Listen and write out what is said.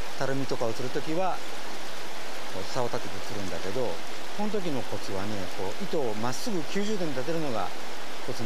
たるみとかを釣る時はこう竿を立てて釣るんだけどこの時のコツはねこう糸をまっすぐ90度に立てるのがコツな